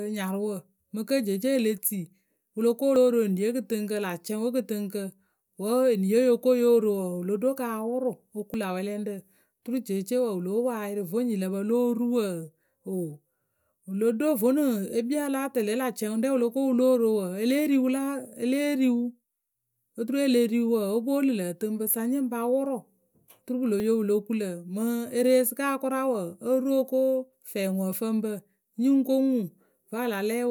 nyarʊwǝ mǝ kǝ́ jeece e le tii wǝ lo ko wǝ lóo ro eniye kɨtɨŋkǝ, lä cɛŋwe kɨtɨŋkǝ wǝ́ eniye yo ko ro wǝǝ, wǝ lo ɖo kɨ awʊrʊ o ku lâ wɛlɛŋrǝ oturu jeece wǝ lóo poŋ ayɩrɩ vo nyiyǝ lǝ pǝ lóo ru wǝǝ, o. Wǝ lo ɖo nonɨ e kpii a láa tɛlɛ wǝ́ lä cɛŋwǝ rɛ wǝ lo ko wǝ lóo ro wǝǝ, e lée ri wǝ, oturu e le ri wǝ wǝǝ, o pwolu lǝ̈ ǝtɨŋpǝ sa nyǝŋ pa wʊrʊ oturu pǝ lo yo pǝ lo ku lǝ̈. Mǝŋ e re sɩka kʊraa wǝǝ, o ru o ko fɛɛŋuǝfǝŋpǝ nyǝŋ ko ŋuŋ. Vǝ́ a la lɛ